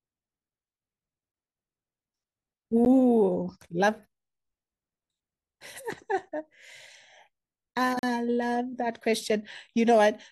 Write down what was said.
Ooh, love. I love that question. You know what?